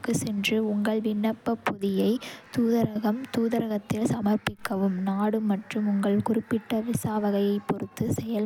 சென்று, உங்கள் விண்ணப்பப் பொதியை தூதரகம்/தூதரகத்தில் சமர்ப்பிக்கவும்; நாடு மற்றும் உங்கள் குறிப்பிட்ட விசா வகையைப் பொறுத்து